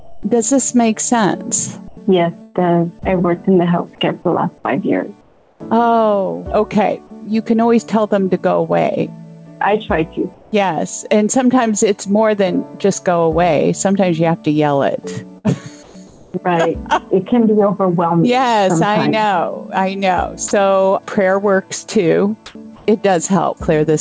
Does this make sense? Yes, I worked in the healthcare for the last five years. Oh, okay. You can always tell them to go away. I try to. Yes. And sometimes it's more than just go away. Sometimes you have to yell it. right. It can be overwhelming. Yes, sometimes. I know. I know. So prayer works too it does help clear the